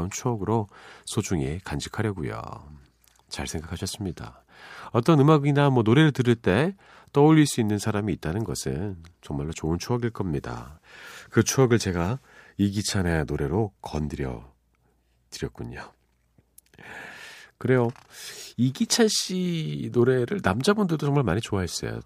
추억으로 소중히 간직하려고요. 잘 생각하셨습니다. 어떤 음악이나 뭐 노래를 들을 때 떠올릴 수 있는 사람이 있다는 것은 정말로 좋은 추억일 겁니다. 그 추억을 제가 이기찬의 노래로 건드려 드렸군요. 그래요. 이기찬 씨 노래를 남자분들도 정말 많이 좋아했어요.